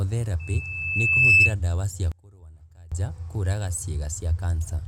kemotherapĩ ni kũhũthĩra ndawa cia kũrũa na kanja kũraga ciĩga cia kanca